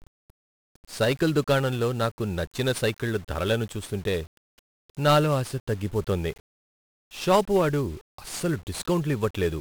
Cycle దుకాణంలో నాకు నచ్చిన సైకిళ్ల ధరలను చూస్తూంటే నాలో ఆశ తగ్గిపోతోంది. షాపువాడు అస్సలు డిస్కౌంట్లు ఇవ్వట్లేదు.